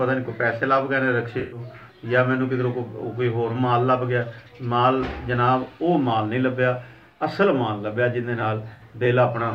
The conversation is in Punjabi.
ਪਤਾ ਨਹੀਂ ਕੋਈ ਪੈਸੇ ਲੱਭ ਗਏ ਨੇ ਰਕਸ਼ੇ ਜਾਂ ਮੈਨੂੰ ਕਿਧਰੋਂ ਕੋਈ ਹੋਰ ਮਾਲ ਲੱਭ ਗਿਆ ਮਾਲ ਜਨਾਬ ਉਹ ਮਾਲ ਨਹੀਂ ਲੱਭਿਆ ਅਸਲ ਮਾਲ ਲੱਭਿਆ ਜਿਹਦੇ ਨਾਲ ਦਿਲ ਆਪਣਾ